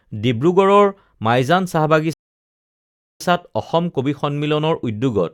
ডিব্ৰুগড়ৰ মাইজান চাহবাগিচাত অসম কবি সন্মিলনৰ উদ্যোগত